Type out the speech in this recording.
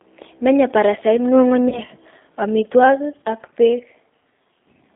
menye parasite ngungunyek, omitwogik ak beek